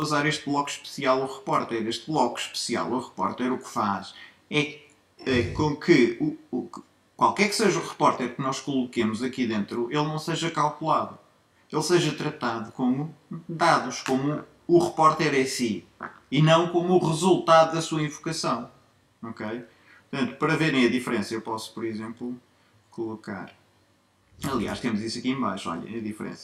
usar este bloco especial ao repórter. Este bloco especial ao repórter o que faz é, é com que o, o, qualquer que seja o repórter que nós coloquemos aqui dentro, ele não seja calculado. Ele seja tratado como dados, como o repórter em si, e não como o resultado da sua invocação. Ok? Portanto, para verem a diferença, eu posso, por exemplo, colocar... Aliás, temos isso aqui em baixo, olha, a diferença.